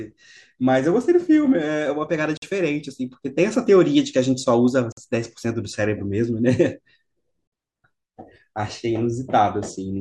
Mas eu gostei do filme, é uma pegada diferente, assim, porque tem essa teoria de que a gente só usa 10% do cérebro mesmo, né? Achei inusitado, assim,